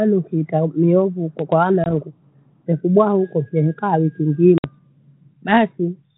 hanu nithitaa yehu huko kwa wanangu. Tetibwaa tetie hekaa wiki mbiyi. Basi